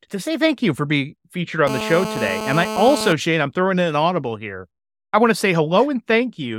to say thank you for being featured on the show today. And I also, Shane, I'm throwing in an audible here. I want to say hello and thank you